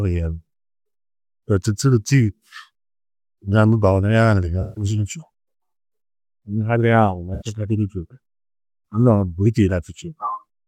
yeri. To tûrtu du tîyi yina nû baraniriã gunna togusudî čûo. Yina hadiriã gunna čûo. Anna-ã bûri tiyinakî čûo,